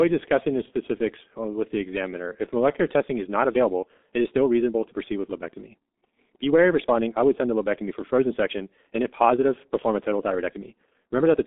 discussing the specifics uh, with the examiner. If molecular testing is not available, it is still reasonable to proceed with lobectomy. Be wary of responding. I would send a lobectomy for frozen section, and if positive, perform a total thyroidectomy. Remember that the